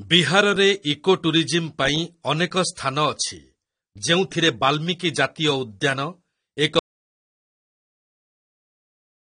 ବିହାରରେ ଇକୋଟୁରିଜିମ୍ ପାଇଁ ଅନେକ ସ୍ଥାନ ଅଛି, ଯେଉଁଥିରେ ବାଲ୍ମିକି ଜାତୀୟ ଉଦ୍ୟାନ, ଏକ